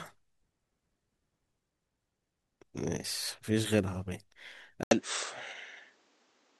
ماشي مفيش غيرها باين ألف